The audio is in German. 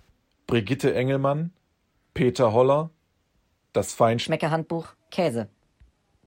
Brigitte Engelmann, Peter Holler: "Das Feinschmecker-Handbuch Käse.